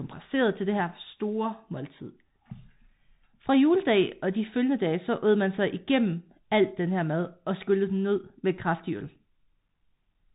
presseret til det her store måltid. Fra juledag og de følgende dage, så åd man sig igennem alt den her mad, og skyllede den ned med kraftig øl.